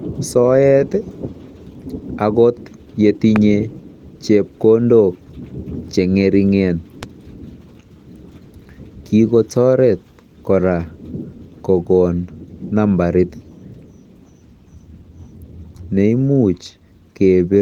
soet akot kotinye chepkondok chengeringe , kikotoret Koraa kokon nambarit neimuch kepir